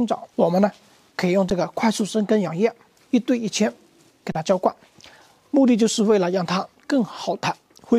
长，我们呢。可以用这个快速生根养液一对一千，给它浇灌，目的就是为了让它更好的恢